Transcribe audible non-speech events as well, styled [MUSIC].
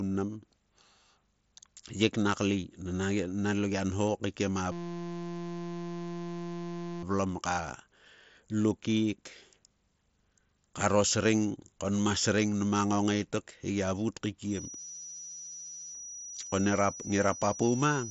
kun mnam, yek nak lei. Na gia. na lo gia nho kaikiem a vlom kalo kek karo sreng nma sreng, nma ngo ngae tok he gia vut kaikiem. Ko [UNINTELLIGIBLE] ngera papou mang ngera kol eola na pis gia vle gia srim kalo